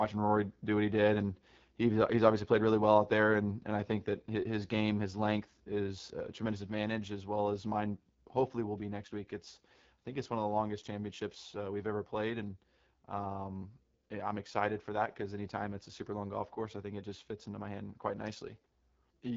watching Rory do what he did, and he's he's obviously played really well out there, and, and I think that his game, his length, is a tremendous advantage, as well as mine. Hopefully, will be next week. It's I think it's one of the longest championships uh, we've ever played, and um, I'm excited for that because anytime it's a super long golf course, I think it just fits into my hand quite nicely.